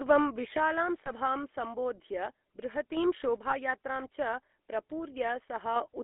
पूर्वं विशालां सभां सम्बोध्य, बृहतीं शोभायात्रां च प्रपूर्य, सः